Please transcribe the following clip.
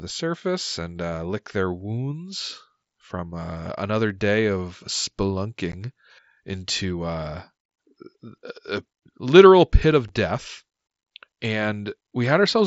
the surface and uh, lick their wounds from uh, another day of spelunking into uh, a literal pit of death. And we had ourselves